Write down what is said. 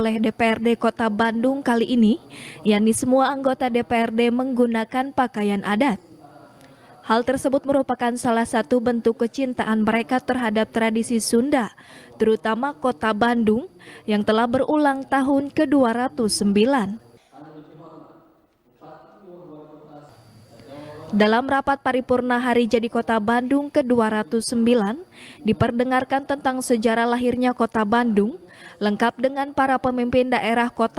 oleh DPRD Kota Bandung kali ini, yakni semua anggota DPRD menggunakan pakaian adat. Hal tersebut merupakan salah satu bentuk kecintaan mereka terhadap tradisi Sunda, terutama kota Bandung yang telah berulang tahun ke-209. Dalam rapat paripurna Hari Jadi Kota Bandung ke-209, diperdengarkan tentang sejarah lahirnya Kota Bandung, lengkap dengan para pemimpin daerah Kota